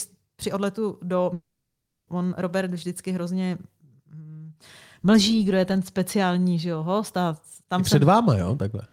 při odletu do On, Robert, vždycky hrozně mm, mlží, kdo je ten speciální že jo, host. A tam I před jsem... váma, jo, takhle.